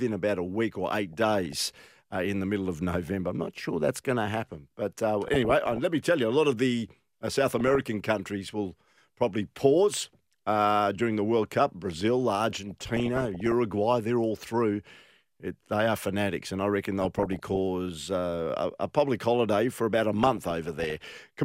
about a week or eight days. Uh, in the middle of November. I'm not sure that's going to happen. But anyway, let me tell you, a lot of the South American countries will probably pause uh, during the World Cup. Brazil, Argentina, Uruguay, they're all through. It, they are fanatics, and I reckon they'll probably cause uh, a, a, public holiday for about a month over there.